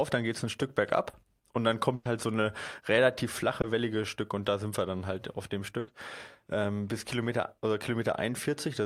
dann geht es ein Stück bergab und dann kommt halt so eine relativ flache, wellige Stück und da sind wir dann halt auf dem Stück. Ähm, bis Kilometer, oder Kilometer 41, das